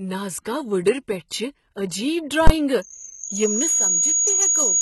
Nazca وٕڈٕر پیٹھ چھ عجیب ڈراینگہٕ یم نہٕ سمجھِتھ تہِ ہیكو۔